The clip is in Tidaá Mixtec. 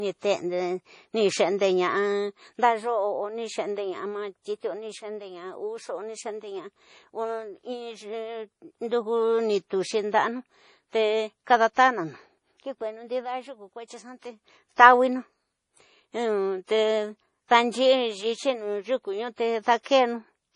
ni tende, ni xende ña'a ndayo'o o ni xende ña'a niatyti, oni xe'nde ña'a uuxu, o ni xe'ndeña o in nduju ni tuxi ndana'a te kada tanana ki kuena ndida yuku kuetyinxa te tawiniu te danyi yityinu yukuñu te dakenu